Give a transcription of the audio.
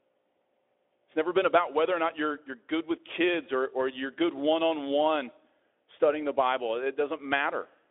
It's never been about whether or not you're, you're good with kids or, or you're good one on one studying the Bible. It doesn't matter.